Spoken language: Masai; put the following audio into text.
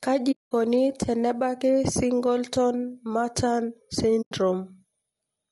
kaji ikoni tenebaki Singleton Merten syndrome?